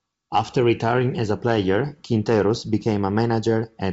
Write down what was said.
After retiring as a player, Quinteros became a manager at